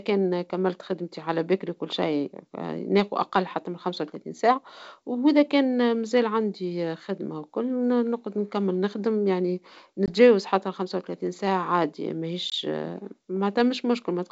كان كملت خدمتي على البكري وكل شي فناخو أقل حتى من خمسة وثلاثين ساعة واذا كان عندي مازال خدمة والكل نقعد نكمل نخدم يعني نتجاوز حتى خمسة وثلاثين ساعة عادي معناتها مش مشكل